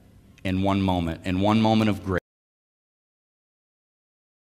in one moment, in one moment of